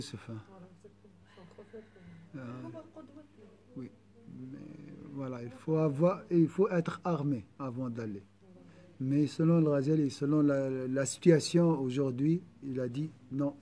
Youssef. Hein. Euh, oui, voilà, il faut avoir, il faut être armé avant d'aller. Mais selon le razel et selon la, situation aujourd'hui, il a dit non,